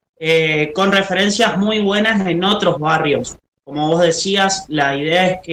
eh, con referencias muy buenas en otros barrios. Como vos decías, la idea es